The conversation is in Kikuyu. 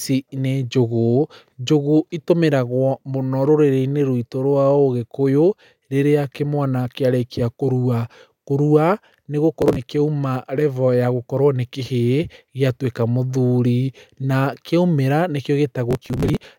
ici nĩ njũgũ, njũgũ itũmĩragwo mũno rũrĩrĩ-inĩ rwitũ rwa ũgĩkũyũ rĩrĩa kĩmwana kĩarĩkia kũrua. Kũrua nĩ gũkorwo nĩkĩauma level ya gũkorwo nĩ kĩhĩĩ gĩatũĩka mũthuri na kĩaumĩra nĩkĩo gĩtagwo kiumĩri